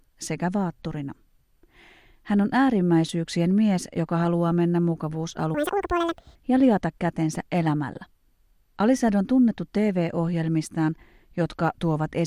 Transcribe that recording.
sekä vaatturina. Hän on äärimmäisyyksien mies, joka haluaa mennä mukavuusalueensa ulkopuolelle ja liata kätensä elämällä. Alisad on tunnettu TV-ohjelmistaan, jotka tuovat